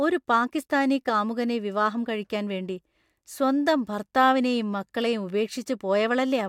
ഒരു പാകിസ്ഥാനി കാമുകനെ വിവാഹം കഴിക്കാൻ വേണ്ടി സ്വന്തം ഭർത്താവിനെയും മക്കളെയും ഉപേക്ഷിച്ച് പോയവളല്ലേ